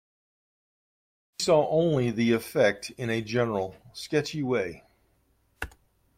saw only the effect in a general, sketchy way.